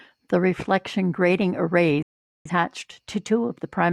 The Reflection Grating Arrays attached to two of the primary